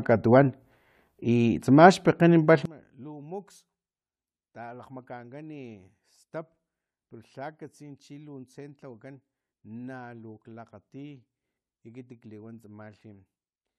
katuwan i tsama xpekgene palhm lu mukts talakgmakankani stap pero lha katsini chi luntse lhawakan na luk lakgati ekiti kluwa tsamlhi